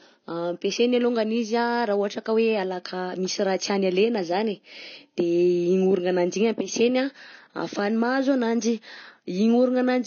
ampiasainy alongany izy anh raha ohatra ka hoe alaka misy raha tiana alaina zany e de igny orognananjy igny ampiasainy a ahafahany mahazo ananjy, iny orognananjy